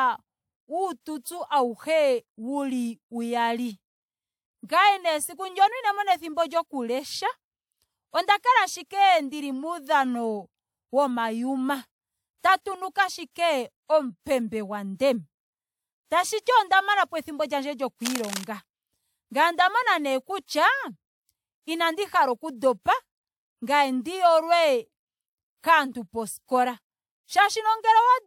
uututsu auhe uli uyali. Ngame nee siku ndyoka inandi mona ethimbo lyoku lesha. onda kala ashike ndili muudhano womayuma. Tatu nuka ashike omupembe gwa ndema. Tashiti onda manapo ethimbo lyandje lyoku ilonga. Ngame onda mona nee kutya inandi hala oku ndopa ngame ndi yolwe kaantu poskola. Molwaashoka ngele owa